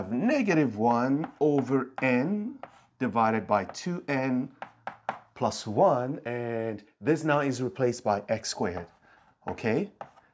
negative 1 over n divided by 2n plus 1, and this now is replaced by x squared, okay?